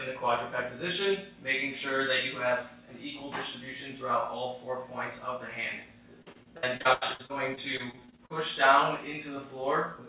in the quadruped position, making sure that you have an equal distribution throughout all four points of the hand. Then Josh is going to push down into the floor with